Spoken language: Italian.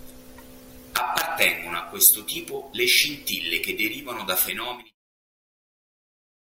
Appartengono a questo tipo le scintille che derivano da fenomeni di riflessione della luce.